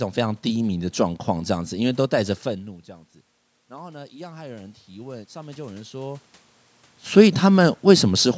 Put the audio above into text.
种非常低迷的状况，这样子，因为都带着愤怒这样子。然后呢，一样还有人提问，上面就有人说，所以他们为什么是